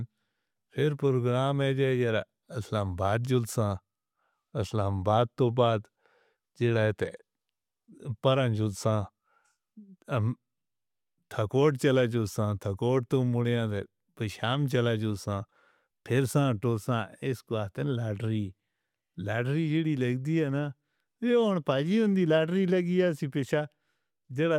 سر پروگرام ہے۔ ذرا السلام علیکم، السلام بات تو بات کیتے تھے پر انجولتا ٹھاکر چلا جو ۷ اکوٹ تو منیا دھام چلا جا۔ پھر سے ۲۰۰ سکوئیر لاڈلی، لاڈلی، لاڈلی، لاڈلی، لاڈلی، لاڈلی، لاڈلی